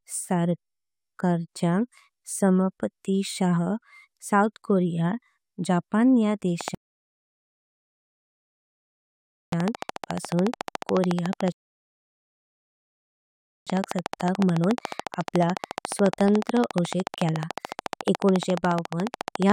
सरकारची समाप्तिसह South Korea Japan. या देशान पासून कोरिया प्रजासत्ताक म्हाणून आपला स्वतंत्र घोषीत केला। एकोणपन्नासावे